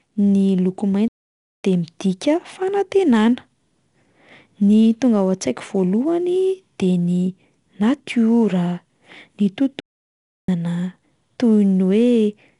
Ny loko maitso de midina fanantenana, ny tonga ao an-tsaiko voalohany de ny natiora, ny tontolo iainana toy ny hoe